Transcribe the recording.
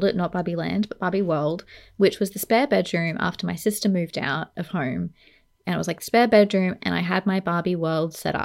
it, not Barbie Land, but Barbie World, which was the spare bedroom after my sister moved out of home. And it was like spare bedroom, and I had my Barbie World set